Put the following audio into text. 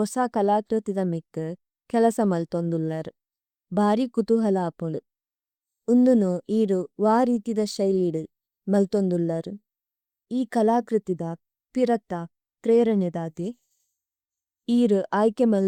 പോസ കലക്രുഥിദ മിത്ഥു കലസ മല്ഥോന്ദുല്ലരു। ഭാരി കുഥു ഹലപുലു। ഉന്ദുനു ഈരു വാരിഥിദ ശയിദു മല്ഥോന്ദുല്ലരു। ഇ കലക്രുഥിദ പിരഥ പ്രഏരനേ ദദി। ഈരു ഐകേ